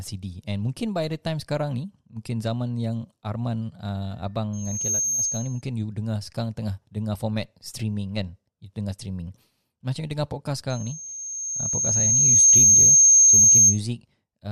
CD. And mungkin by the time sekarang ni, mungkin zaman yang Arman, uh, Abang dengan Kela dengar sekarang ni, mungkin you dengar sekarang tengah dengar format streaming kan? You dengar streaming. Macam you dengar podcast sekarang ni, uh, podcast saya ni, you stream je. So mungkin music,